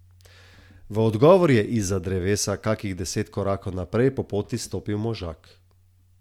V odgovor je izza drevesa kakih deset korakov naprej po poti stopil možak.